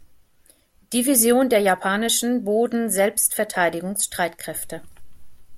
Division der japanischen Bodenselbstverteidigungsstreitkräfte.